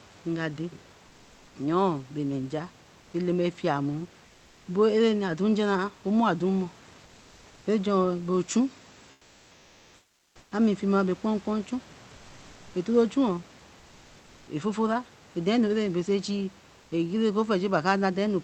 ade yoo bae nne nja Eleme fiemuru buh arari adunja aah, omor odun mor. Rajon bo ochun. Amifiema bae kpan kpoin ochu ochun oo a fufura a denu ra do sai chi oku ofeigi kara dan denu